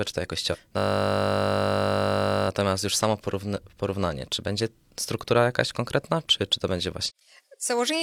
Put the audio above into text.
czy to jakościowe, natomiast już samo porówn- porównanie, czy będzie struktura jakaś konkretna, czy, czy to będzie właśnie Założenie